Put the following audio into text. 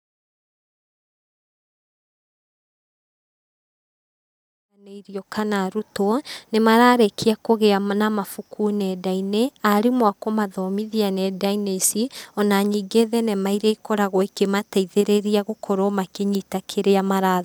Intaneti nĩ ĩteithĩrĩirie gũtigĩrĩra andũ arĩa me icigo ici itiganĩirio kana arutwo nĩ mararĩkia kũgĩa na mabuku nenda-inĩ, arimũ a kũmathomothia nenda-inĩ ici, ona ningĩ thenema irĩa ikoragwo ikĩmateithĩrĩria gũkorwo makĩnyita kĩrĩa